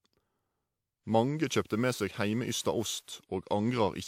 Mange kjøpte med seg heimeysta ost, og angrar